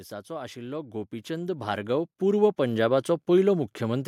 सिरसाचो आशिल्लो गोपीचंद भार्गव पूर्व पंजाबाचो पयलो मुख्यमंत्री